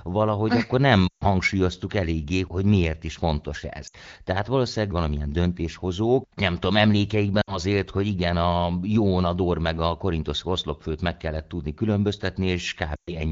valahogy mm. akkor nem hangsúlyoztuk eléggé, hogy miért is fontos ez. Tehát valószínűleg valamilyen döntéshozók, nem tudom, emlékeikben azért, hogy igen, a a Dor meg a Korintosz oszlopfőt meg kellett tudni különböztetni, és kb. ennyi